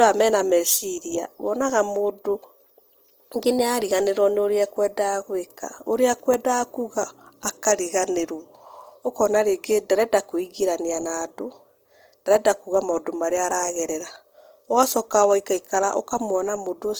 aya mena meciria, wonaga mũndũ rĩngĩ nĩarariganĩrwo nĩũrĩa akwendaga gwĩka. Ũrĩa akwendaga kuga akariganĩrwo. Ũkona rĩngĩ ndarenda kũingĩrania na andũ, ndarenda kuga maũndũ marĩa aragerera. Ũgacoka waikarakara ũkamwona mũndũ